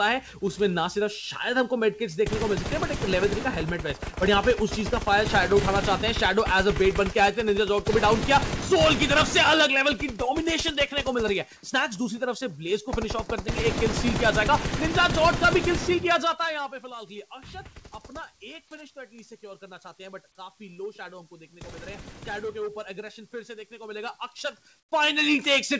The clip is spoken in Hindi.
है उसमें ना सिर्फ शायद हमको मेडकिट्स देखने को मिल सकते हैं बट एक लेवल का हेलमेट वेस्ट बट यहाँ पे उस चीज का फायर शेडो उठाना चाहते हैं शेडो एज अ बेट बन के आए थे निंजा जॉक को भी डाउन किया सोल की तरफ से अलग लेवल की डोमिनेशन देखने को मिल रही है स्नैक्स दूसरी तरफ से ब्लेज को फिनिश ऑफ कर देंगे एक किल सील किया जाएगा निंजा जॉट का भी किल सील किया जाता है यहाँ पे फिलहाल के लिए अक्षत अपना एक फिनिश तो एटलीस्ट सिक्योर करना चाहते हैं बट काफी लो शैडो हमको देखने को मिल रहे हैं शैडो के ऊपर एग्रेशन फिर से देखने को मिलेगा अक्षत फाइनली टेक्स इट